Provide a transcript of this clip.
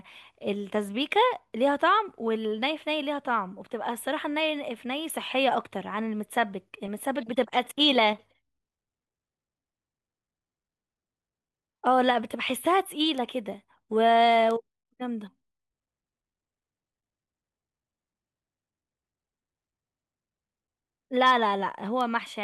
التسبيكة ليها طعم والني في ني ليها طعم وبتبقى الصراحة الني في ني صحية اكتر عن المتسبك المتسبك بتبقى تقيلة اه لا بتبقى حسها تقيلة كده و جامدة لا لا لا هو محشي